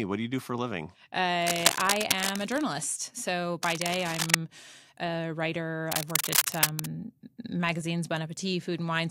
What do you do for a living? Uh, I am a journalist. So by day, I'm a writer. I've worked at um, magazines Bon Appetit, Food and Wine,